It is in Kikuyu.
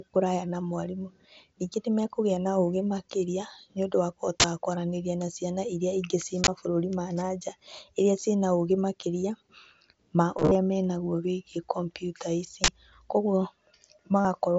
kũraya na mwarimũ. Ningĩ nĩmekũgĩa na ũgĩ makĩria nĩũndũ wa kũhotaga kwaranĩria na ciana iria ingĩ ciĩ mabũrũri ma nanja iria cina ũgĩ makĩria ma ũrĩa menagwo wĩigiĩ kompiuta ici. Kogwo magakorwo